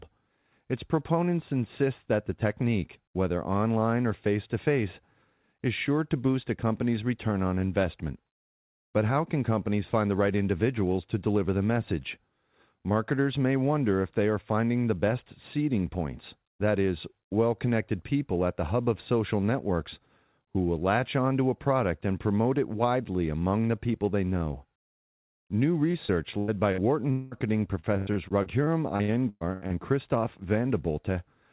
Its proponents insist that the technique, whether online or face to face, is sure to boost a company's return on investment. But how can companies find the right individuals to deliver the message? Marketers may wonder if they are finding the best seeding points, that is, well connected people at the hub of social networks who will latch onto a product and promote it widely among the people they know. New research led by Wharton marketing professors Raghuram Iyengar and Christophe Van den Bulte,